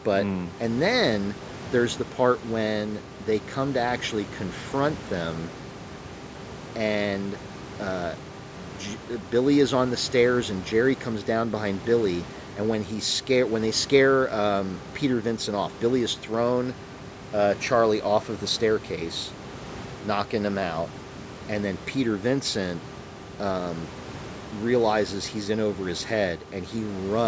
but mm. and then there's the part when they come to actually confront them and uh, J- Billy is on the stairs, and Jerry comes down behind Billy. And when he scare when they scare um, Peter Vincent off, Billy is thrown uh, Charlie off of the staircase, knocking him out. And then Peter Vincent um, realizes he's in over his head, and he runs